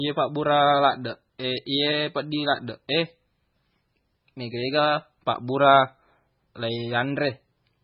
ye fabbura laddeq ye feddi laddeq e mega-ega pabbura leiyanre